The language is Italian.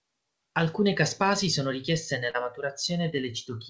Alcune caspasi sono richieste nella maturazione delle citochine